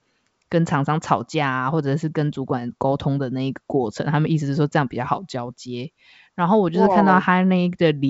跟厂商吵架啊，或者是跟主管沟通的那一个过程。他们意思是说这样比较好交接，然后我就是看到他那个离